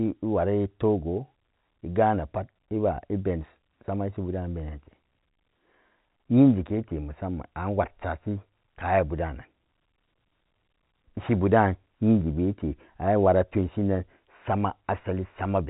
ware togo i gana pat i beni sama ishibu daan benante yinjikete musamman an pwat sasi kaya bu daanan ishi bu daan inji bete an a pbat tunshinan sama asalin sama